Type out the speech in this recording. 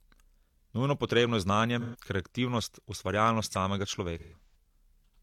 Nujno potrebno je znanje, kreativnost, ustvarjalnost samega človeka.